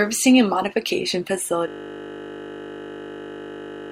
Servicing and modification facilities